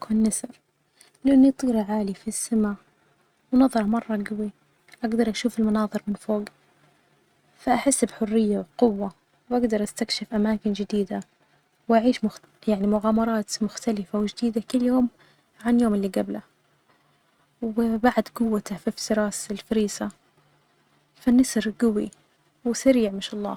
أكون نسر لأنه يطير عالي في السما ونظرة مرة الجوي أجدر أشوف المناظر من فوج، أحس بحرية وقوة، وأجدر أستكشف أماكن جديدة، وأعيش مخ-يعني مغامرات مختلفة وجديدة كل يوم عن اليوم اللي جبلة، وبعد جوتة في افتراس الفريسة فالنسر جوي وسريع ماشاء الله.